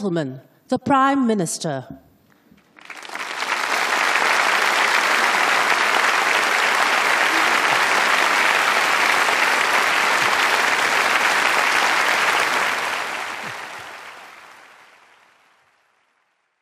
gentlemen, the Prime Minister.